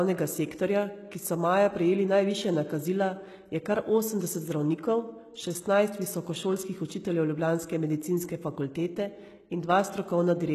javnega sektorja, ki so maja prejeli najvišja nakazila, je kar osemdeset zdravnikov, šestnajst visokošolskih učiteljev ljubljanske medicinske fakultete in dva strokovna